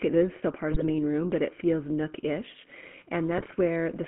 It is still part of the main room, but it feels nook ish. And that's where the